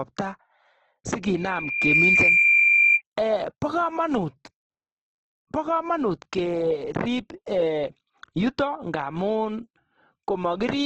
robta sikinam keminsen eeh bo komonut bo komonut kerib yutok ngamun komokirib